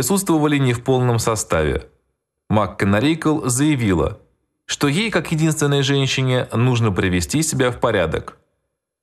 присутствовали не в полном составе. Мак заявила, что ей, как единственной женщине, нужно привести себя в порядок.